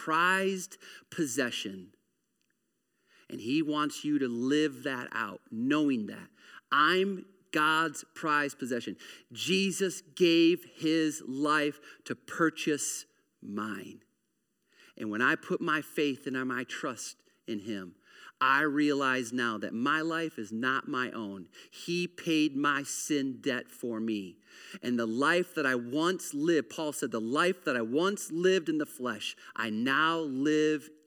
prized possession, and He wants you to live that out, knowing that. I'm God's prized possession. Jesus gave his life to purchase mine. And when I put my faith and my trust in him, I realize now that my life is not my own. He paid my sin debt for me. And the life that I once lived, Paul said, the life that I once lived in the flesh, I now live